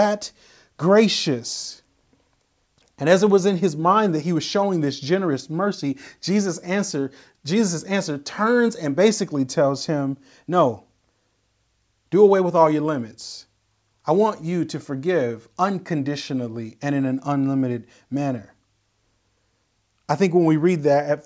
that gracious? And as it was in his mind that he was showing this generous mercy, Jesus' answer, Jesus' answer turns and basically tells him, No, do away with all your limits. I want you to forgive unconditionally and in an unlimited manner. I think when we read that at